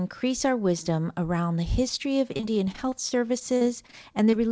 increase our wisdom around the history of Indian health services and the